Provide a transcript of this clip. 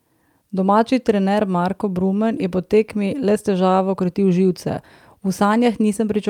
Domači trener Marko Brumen je po tekmi le s težavo krotil živce: "V sanjah nisem